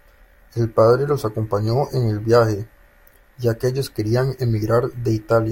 El padre los acompañó en el viaje, ya que ellos querían emigrar de Italia.